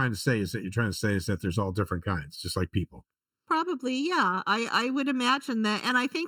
to say is that you're trying to say is that there's all different kinds, just like people. Probably, yeah. I, I would imagine that. And I think